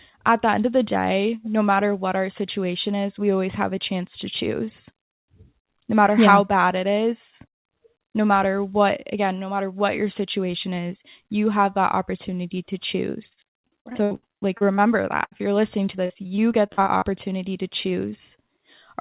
at the end of the day, no matter what our situation is, we always have a chance to choose. No matter yeah. how bad it is, no matter what, again, no matter what your situation is, you have that opportunity to choose. Right. So, like, remember that if you're listening to this, you get that opportunity to choose.